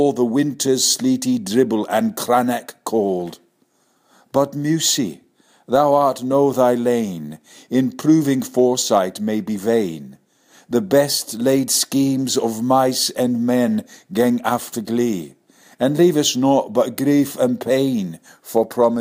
the winter's sleety dribble and cranach cold. But Musi, thou art no thy lane, in proving foresight may be vain. The best laid schemes of mice and men gang aft agley, and leave us naught but grief and pain for promised